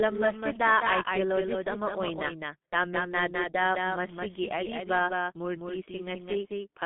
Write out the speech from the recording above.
ꯂꯝ ꯑꯁꯤꯗ ꯑꯥꯔꯀꯤꯑꯣꯂꯣꯖꯤꯁ ꯑꯃ ꯑꯣꯏꯅ, ꯇꯥꯃꯤꯜ ꯅꯥꯗꯨꯗ ꯃꯁꯤꯒꯤ ꯑꯔꯤꯕ ꯃꯨꯔꯇꯤꯁꯤꯡ ꯑꯁꯤ